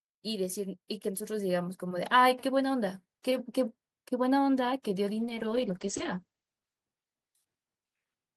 Y decir, y que nosotros digamos como de, ay, qué buena onda, qué, qué, qué buena onda que dio dinero y lo que sea.